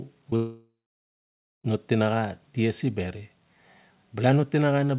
no tinaxa tia simberi. Bala no tinaxa naba